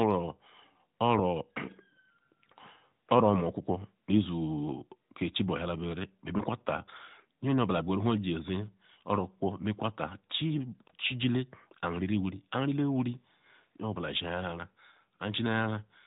oro omuokwukwo ke izu berere be mekwata nye nunye obula qweru nhe ozu ezi oru okwu okwo mekwata chijile nriri wuri nrile wuri nye obula shenanyara nshenle anyara